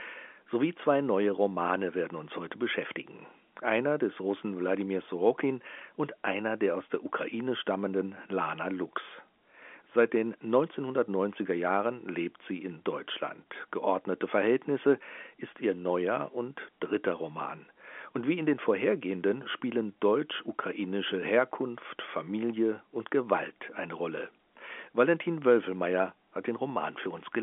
sowie zwei neue Romane werden uns heute beschäftigen. Einer des Russen Wladimir Sorokin und einer der aus der Ukraine stammenden Lana Lux. Seit den 1990er Jahren lebt sie in Deutschland. Geordnete Verhältnisse ist ihr neuer und dritter Roman. Und wie in den vorhergehenden spielen deutsch-ukrainische Herkunft, Familie und Gewalt eine Rolle. Valentin Wölfelmeier hat den Roman für uns